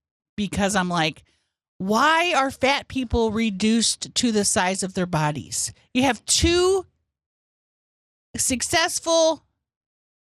because I'm like, why are fat people reduced to the size of their bodies? You have two successful,